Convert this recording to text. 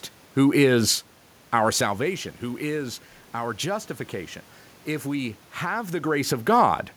who is our salvation, who is our justification. If we have the grace of God,